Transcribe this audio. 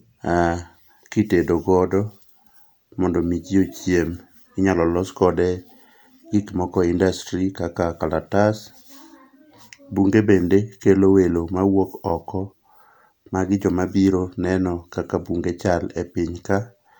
mh kitedo godo mondo mi jii ochiem, inyalo los kode gikmoko e industry kaka kalatas, bunge bende kelo welo ma wuok oko, magi joma biro neno kaka bunge chal e piny ka